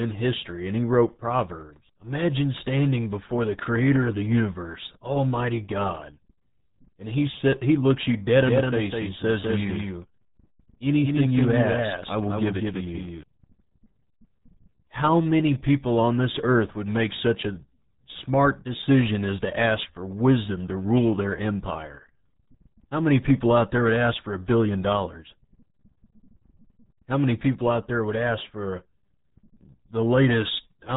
in history, and he wrote Proverbs. Imagine standing before the creator of the universe, Almighty God, and he, sit, he looks you dead in the face and says to you, Anything you ask, I will give it to you. How many people on this earth would make such a smart decision is to ask for wisdom to rule their empire. How many people out there would ask for a billion dollars? How many people out there would ask for the latest, I